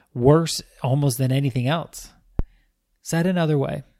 worse almost than anything else. Said another way,